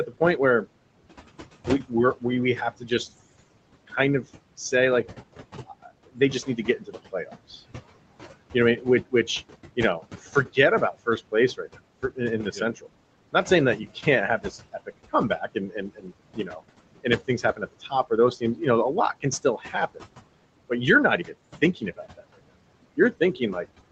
at the point where we we we have to just f- kind of say like uh, they just need to get into the playoffs? You know, which, which you know, forget about first place right now for, in, in, the yeah. Central. I'm not saying that you can't have this epic comeback and and and you know, and if things happen at the top or those teams, you know, a lot can still happen. But you're not even thinking about that right now. You're thinking like